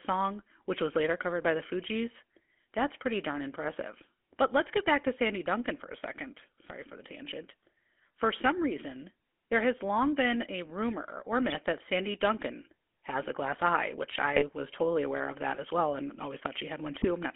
song, which was later covered by the Fugees. That's pretty darn impressive. But let's get back to Sandy Duncan for a second. Sorry for the tangent. For some reason, there has long been a rumor or myth that Sandy Duncan has a glass eye, which I was totally aware of that as well and always thought she had one too. I'm not